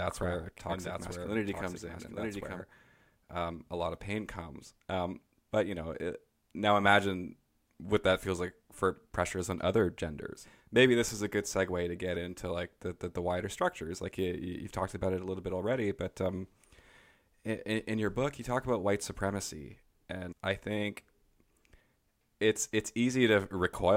crack, and that's where toxic masculinity comes in, and that's where um, a lot of pain comes. Um, but you know, it, now imagine what that feels like for pressures on other genders. Maybe this is a good segue to get into like the the, the wider structures. Like you, have talked about it a little bit already, but um, in, in your book, you talk about white supremacy, and I think it's it's easy to recoil